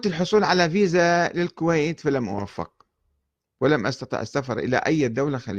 الحصول على فيزا للكويت فلم أوفق ولم أستطع السفر إلى أي دولة